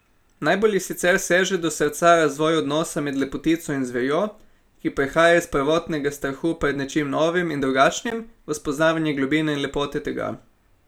Najbolj ji sicer seže do srca razvoj odnosa med lepotico in zverjo, ki prehaja iz prvotnega strahu pred nečim novim in drugačnim v spoznavanje globine in lepote tega.